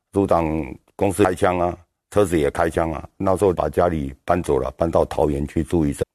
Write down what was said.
阻挡公司开枪啊，车子也开枪啊。那时候把家里搬走了，搬到桃园去住一阵